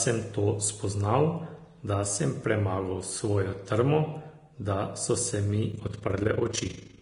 sem to spoznal, da sem premagal svojo trmo, da so se mi odprle oči.